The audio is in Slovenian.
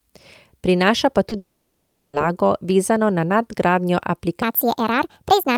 Prinaša pa tudi podlago, vezano na nadgradnjo aplikacije Erar, prej znano kot